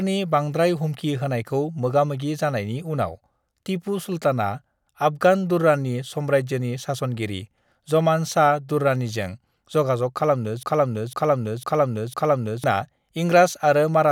बांद्राय हुमखि होनायखौ मोगामोगि जानायनि उनाव, तिपु सुल्तानआ आफगान दुर्रानि साम्रायजोनि सासनगिरि ज'मान शाह दुर्रानिजों जगाजग खालामनो बिथांमोना इंराज आरो